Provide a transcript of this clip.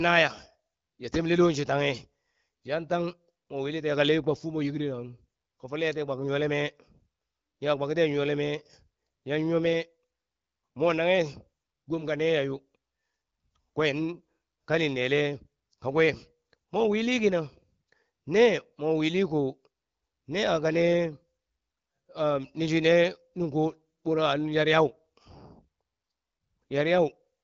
naya ya temle lo shi tanghe, yan tang mo wili teya ka leyo kpap fumo yikrinanu ka foleya te kpak yoleme ya kpap ten yole mee, yan yo me, mo nanghe gom ka neya yo kwen kanin nele kakwe mo wili kina ne mo wili ko ne a ka ne ninshi ne nunko ɓurak a yaryau yaryau